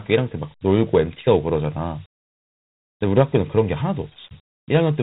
1학년 때 막 놀고 MT 가고 그러잖아. 근데 우리 학교는 그런 게 하나도 없었어. 1학년